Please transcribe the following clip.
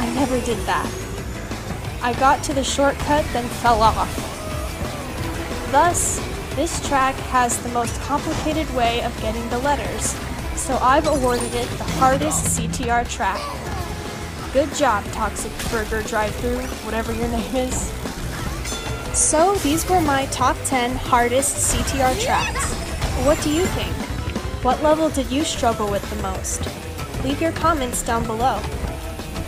I never did that. I got to the shortcut, then fell off. Thus, this track has the most complicated way of getting the letters, so I've awarded it the hardest CTR track. Good job, Toxic Burger Drive-Thru, whatever your name is. So these were my top 10 hardest CTR tracks. What do you think? What level did you struggle with the most? Leave your comments down below.